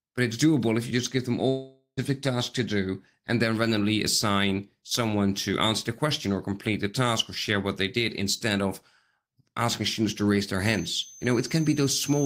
but it's doable if you just give them all specific task to do and then randomly assign someone to answer the question or complete the task or share what they did instead of asking students to raise their hands. You know, it can be those small